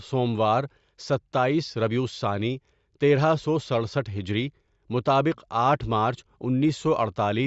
بروزسوموار ستایس ربیع الثانی تیرہ سو سڈرسٹھ ہجری، مطابق آٹھ مارچ انیس سو اڈتالیس